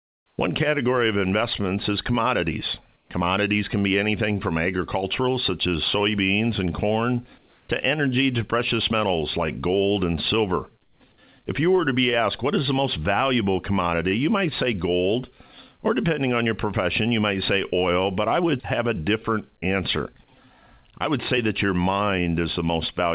One category of investments is commodities. Commodities can be anything from agricultural, such as soybeans and corn, to energy to precious metals like gold and silver. If you were to be asked what is the most valuable commodity, you might say gold, or depending on your profession, you might say oil, but I would have a different answer. I would say that your mind is the most